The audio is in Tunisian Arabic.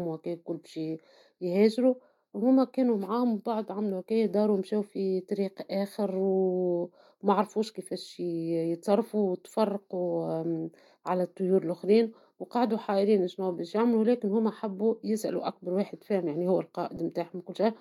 باش يهاجرو ، وهوما معاهم من بعد داروا مشاو في طريق اخر ، ومعرفوش كفاش يتصرفوا ،تفرقوا عن الطيور لخرين ، وقعدوا حايرين شنوا باش يعملوا ، لكن هوما حبوا يسألوا أكبر واحد فيهم وهو القائد نتاعهم وكل شي